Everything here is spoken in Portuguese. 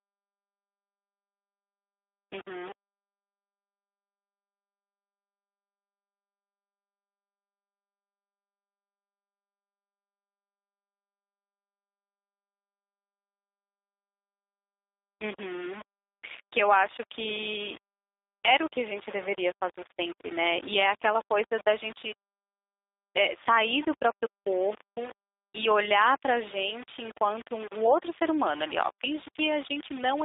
Uhum. Uhum. Que eu acho que era o que a gente deveria fazer sempre, né? E é aquela coisa da gente é, sair do próprio corpo e olhar pra gente enquanto um, um outro ser humano ali, ó. Finge que a gente não